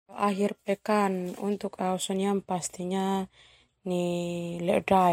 Akhir pekan untuk au sona pastinya ledodaena.